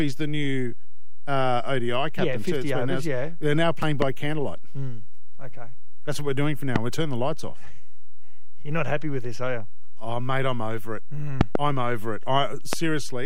he's the new uh, ODI captain. Yeah, fifty so overs. Yeah, they're now playing by candlelight. Mm, okay, that's what we're doing for now. We're turning the lights off. You're not happy with this, are you? Oh, mate, I'm over it. Mm. I'm over it. I seriously.